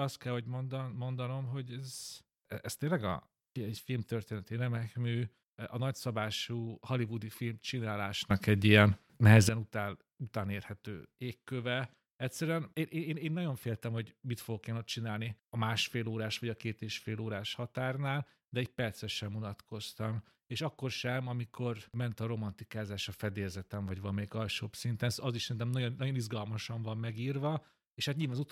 azt kell, hogy mondan, mondanom, hogy ez, e, ez tényleg a, egy filmtörténeti remek mű, a nagyszabású hollywoodi film csinálásnak egy ilyen nehezen után, utánérhető égköve. Egyszerűen én, én, én nagyon féltem, hogy mit fogok én ott csinálni a másfél órás vagy a két és fél órás határnál, de egy percet sem unatkoztam. És akkor sem, amikor ment a romantikázás a fedélzetem, vagy valamelyik alsóbb szinten, az is szerintem nagyon, nagyon izgalmasan van megírva, és hát nyilván az